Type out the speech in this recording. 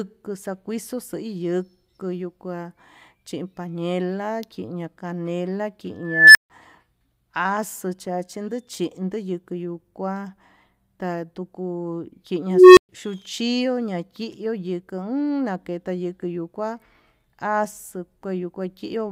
xakuixo kui yuu kuu yuu kuá, chin kañela kiña panela kiña axuu chandu chuu chindó yukuu yuu kuá ñatuku kiña xuu xhió yukuu una'a keta yuku yuu kua axuu kio